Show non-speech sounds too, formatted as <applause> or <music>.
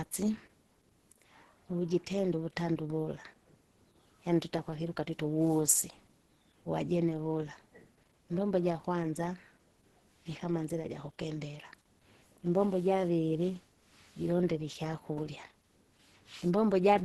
<noise> uvujitenda uvutandu uvula, <noise> yanduta ikwakiruga twita uvuusi <noise> wajene wula, <noise> imbombo jakwanza, nikama nzira jakukindira, imbombo javili, jirondela ikyakurya, imbombo jadatu